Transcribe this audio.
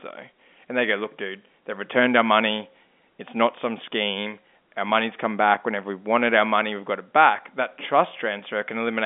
so, and they go, look, dude, they've returned our money. It's not some scheme. Our money's come back whenever we wanted our money. We've got it back. That trust transfer can eliminate